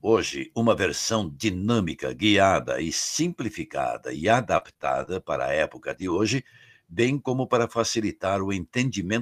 hoje uma versão dinâmica, guiada e simplificada e adaptada para a época de hoje, bem como para facilitar o entendimento